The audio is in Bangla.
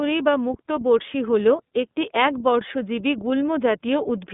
বা মুক্তবর্ষী হল একটি একবর্ষজীবী গুল্মজাতীয় উদ্ভিদ।